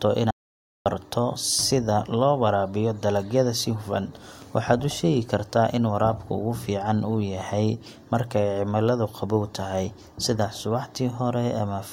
inaad barato sida loo waraabiyo dalagyada si hufan, waxaad u sheegi kartaa in waraabka ugu fiican uu yahay marka ay cimiladu qabow tahay, sida subaxdii hore ama